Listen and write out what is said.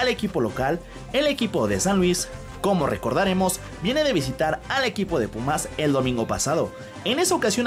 al equipo local, el equipo de San Luis, como recordaremos, viene de visitar al equipo de Pumas el domingo pasado. En esa ocasión,